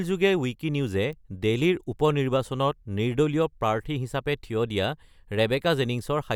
ইমেইলযোগে ৱিকিনিউজে ডেলিৰ উপ-নিৰ্বাচনত নিৰ্দলীয় প্ৰাৰ্থী হিচাপে থিয় দিয়া ৰেবেকা জেনিংছৰ